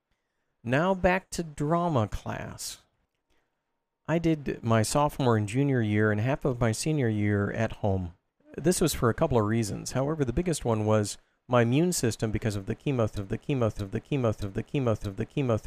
Now back to drama class. I did my sophomore and junior year and half of my senior year at home. This was for a couple of reasons. However, the biggest one was my immune system, because of the chemotherapy